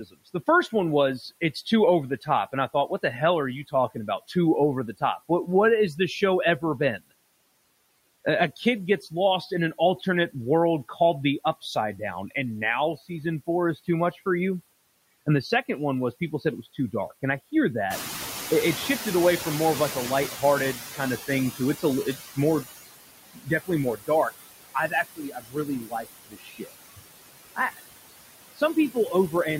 The first one was it's too over the top, and I thought, what the hell are you talking about? Too over the top. What what has the show ever been? a kid gets lost in an alternate world called the upside down and now season 4 is too much for you and the second one was people said it was too dark and i hear that it, it shifted away from more of like a light-hearted kind of thing to it's a it's more definitely more dark. I've actually I've really liked the shift. I some people overanalyze